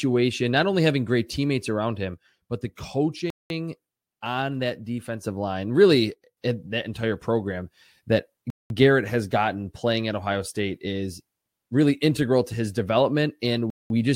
situation, not only having great teammates around him, but the coaching on that defensive line, really eh, that entire program that Garrett has gotten playing at Ohio State is really integral to his development. And we just